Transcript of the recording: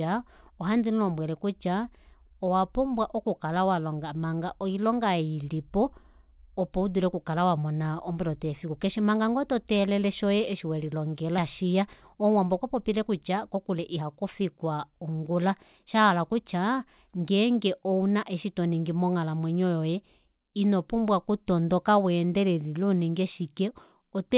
ohandi mulombwele kutya owapumbwa oku kala walonga manga oilonga ei ilipo opo udule oku kala wamona omboloto yefiku keshe manga ngoo toteelele shoye osho welilongela tashiya omuwambo okwa popile kutya kokule ihakufikwa ongula shahala okutya ngeenge ouna eshi toningi monghalamwenyo yoye inopumbwa kutondoka weendelele ile uninge shike otweende